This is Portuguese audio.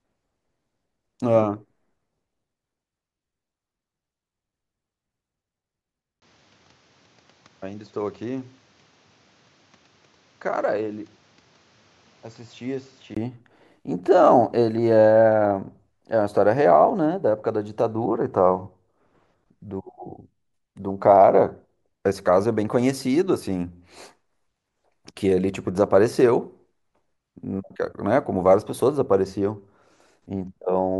Ah, ainda estou aqui. Cara, ele, Assisti, assisti. Então, ele é, é uma história real, né? Da época da ditadura e tal. Do, de um cara. Esse caso é bem conhecido, assim. Que ele, tipo, desapareceu, né? Como várias pessoas desapareciam. Então,